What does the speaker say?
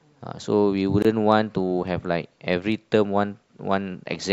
uh so we wouldn't want to have like every term one one exam